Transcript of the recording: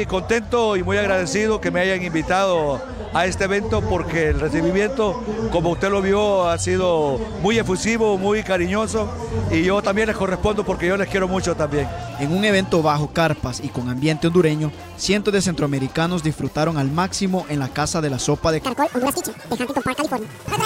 contento y muy agradecido que me hayan invitado a este evento porque el recibimiento, como usted lo vio, ha sido muy efusivo, muy cariñoso y yo también les correspondo porque yo les quiero mucho también. En un evento bajo carpas y con ambiente hondureño, cientos de centroamericanos disfrutaron al máximo en la Casa de la Sopa de Caracol Honduras Kitchen de Huntington Park, California. Nuestra